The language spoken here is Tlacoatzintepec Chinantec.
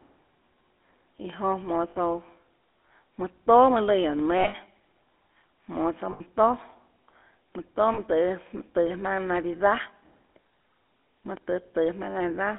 mønâ tøå tøå jmaønâ navidad mønâ tøå jmaønâ navidad